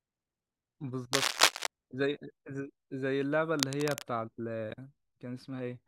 بالظبط زي زي اللعبه اللي هي بتاع ال... كان اسمها ايه